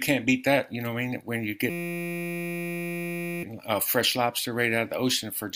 can't beat that. You know what I mean? When you're getting uh, fresh lobster right out of the ocean for